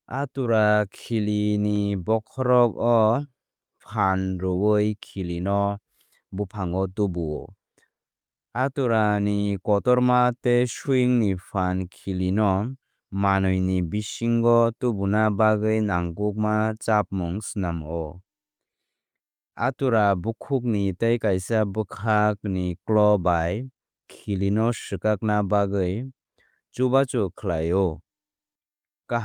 Atora khilli ni bokhorok o phan rwwi khili no buphang o tubuo. Atora ni kotorma tei swing ni phan khilli no manwi ni bisingo tubuna bagwi nangkukma chapmung snam o. Atorabukhuk ni tei kaisa bwkhak ni claw bai khili no swkakna bagwi chubachu khlaio. Kaham